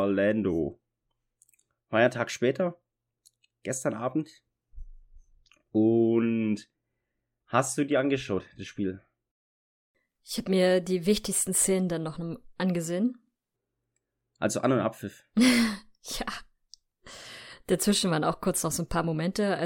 Orlando. War ja ein Tag später, gestern Abend. Und hast du dir angeschaut, das Spiel? Ich habe mir die wichtigsten Szenen dann noch angesehen. Also An- und Abpfiff. ja. Dazwischen waren auch kurz noch so ein paar Momente.